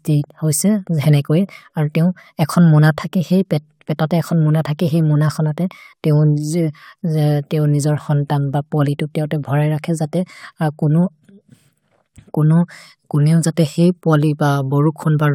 होइसे। अरु तेओ एखोन् मोन थकि हेइ पेतते, एखोन् मोन थकि हेइ मोनखनते। तेओ निजोर् होन्तम् ब पोलितुप् तेओ ते भरये रखे जते। कुनो जते हेइ पोलि ब बरु खुन् ब